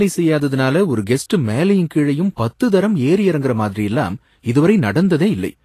செய்யாததுனால ஒரு கெஸ்ட் மேலயும் கீழயும் பத்து தரம் ஏறி இறங்குற மாதிரியெல்லாம் இது வரை நடந்ததே இல்லை,